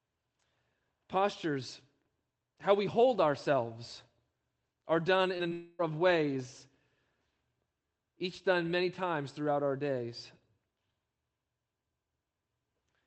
Postures, how we hold ourselves, are done in a of ways, each done many times throughout our days.